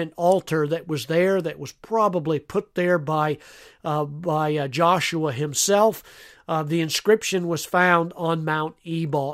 altar that was there, that was probably put there by uh, by uh, Joshua himself, uh, the inscription was found on Mount Ebal,